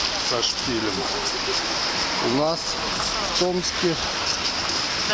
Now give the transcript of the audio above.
Со шпилем. У нас в Томске...